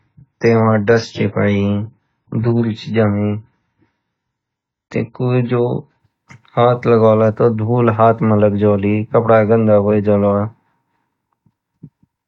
तेमा डस्ट चि पड़ी तेकु जो हाथ लगोला तो धूल हाथ मालग जोली कपडा गंदा होजोला